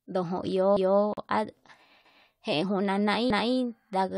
Ndojón iho ha jejuna nai ndaga.